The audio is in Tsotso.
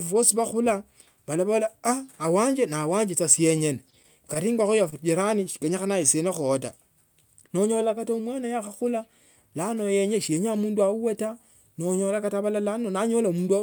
khuli awanje ne awanje sa singieni kata ingokho ya jirani sikenyakhana iseneo taa nonyola kata omwana yakhakula bulano mwene siyenga mundu ao tawe ta nonyola badala katananyola munduayo